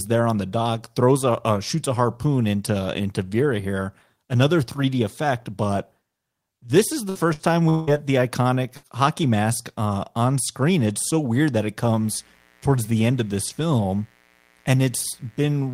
there on the dock, throws a shoots a harpoon into into Vera here. Another 3D effect, but this is the first time we get the iconic hockey mask uh, on screen. It's so weird that it comes towards the end of this film, and it's been what